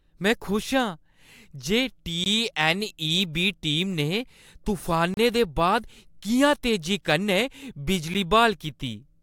में खुश हा जे टी.ऐन्न.ई.बी. टीम ने तफानै दे बाद किʼयां तेजी कन्नै बिजली ब्हाल कीती ।